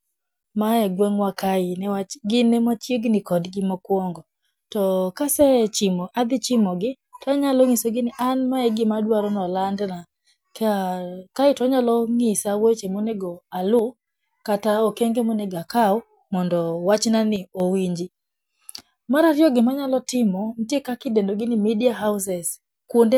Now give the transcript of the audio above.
mae e gweng'wa kae niwach gin ema wachiegni kodgi mokwongo, to kase chimo adhichimogi to anyalonyisogi ni an mae e gimaadwaro nolandna kae to onyalo nyisa weche monego aluu kata okenge monego akaw mondo wachnani owinji. Mar ariyo gima anyalo timo nitie kakidendogi ni media houses, kuonde